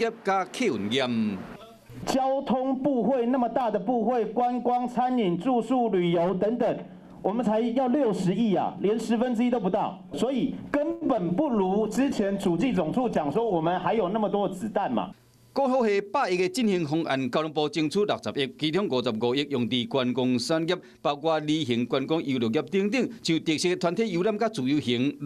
业加客运业，交通部会那么大的部会，观光、餐饮、住宿、旅游等等。我们才要六十亿啊，连十分之一都不到，所以根本不如之前主计总处讲说，我们还有那么多子弹嘛。高雄系百亿嘅振兴方案，交通部争取六十亿，其中五十五亿用伫观光产业，包括旅行观光、游乐业等等，就特色团体游览甲自由行